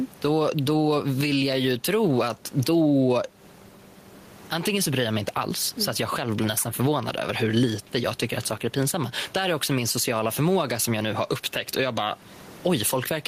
då, då vill jag ju tro att då Antingen så bryr jag mig inte alls, mm. så att jag mm. själv blir nästan förvånad över hur lite jag tycker att saker är pinsamma. Där är också min sociala förmåga som jag nu har upptäckt och jag bara, oj, folk verkar